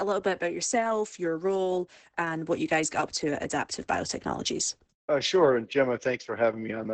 little bit about yourself, your role, and what you guys get up to at Adaptive Biotechnologies. Uh, sure. Gemma, thanks for having me on